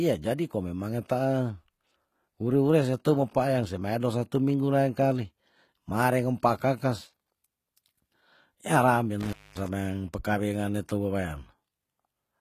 yah jadi komemang etae wuriwure se teumo pa yang semei do satu minggu naengkali marenge mpakakas yah rame seneng pekawengan nitu wewaian